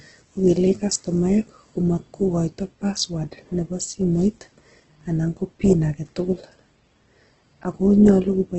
kinet kastomaek komot kokoito password anan ko pin agetugul. Akonyolu